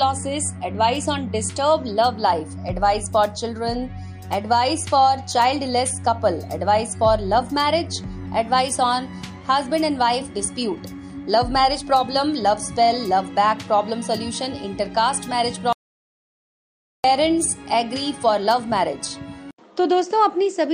losses, advice on disturbed love life, advice for children, advice for childless couple, advice for love marriage, advice on husband and wife dispute. Love marriage problem love spell love back problem solution intercaste marriage problem parents agree for love marriage तो दोस्तों अपनी सभी